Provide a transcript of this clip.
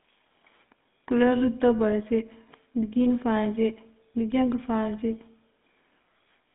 kuloor dëtopal ací, dëjín fáan ací, dëjánk fáan ací.